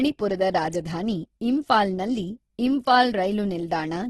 ಮಣಿಪುರದ ರಾಜಧಾನಿ ಇಂಫಾಲ್ನಲ್ಲಿ ಇಂಫಾಲ್ ರೈಲು ನಿಲ್ದಾಣ,